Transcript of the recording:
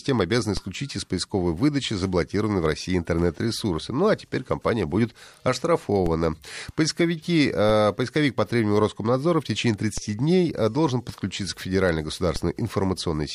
систем обязаны исключить из поисковой выдачи заблокированные в России интернет-ресурсы. Ну а теперь компания будет оштрафована. Поисковики, а, поисковик по требованию Роскомнадзора в течение 30 дней а, должен подключиться к федеральной государственной информационной